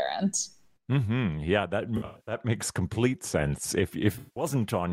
parent. Mm-hmm. Yeah, that uh, that makes complete sense. If if wasn't on